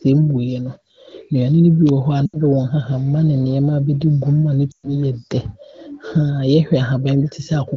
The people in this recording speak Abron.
ɛmmuiɛ no, nnuane no bi wɔ a bɛwɔ nhahamma nhahamma a bɛde gu mu ma no dɛ, yɛhwɛ nhahamma bi te sɛ akokɔ